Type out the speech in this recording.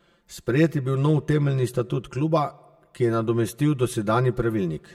Sprejet je bil nov temeljni statut kluba, ki je nadomestil dosedanji pravilnik.